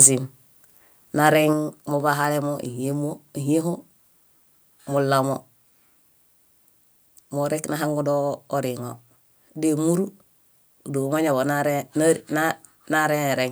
nazim nareŋ moḃahalemo: híẽho, mullamo morek ahaŋudoo oriŋo. Démuru, dóo mañaḃanarẽhereŋ.